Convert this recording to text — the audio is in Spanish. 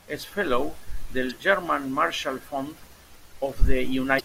Es "Fellow" del "German Marshall Fund of the United